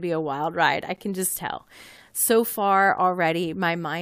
be a wild ride. I can just tell. So far already my